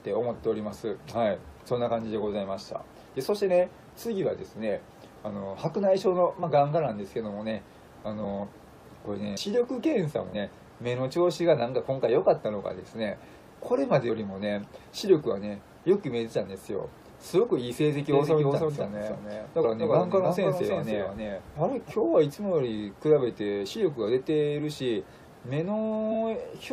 て思っております。はいそんな感じでございましたでそしてね次はですねあの白内障の、まあ、眼科なんですけどもねあのこれね視力検査もね目の調子がなんか今回良かったのがですねこれまでよりもね視力はねよく見えてたんですよすごくいい成績を収めてたんすよねだらね眼科の先生はねあれ今日はいつもより比べて視力が出ているし目の表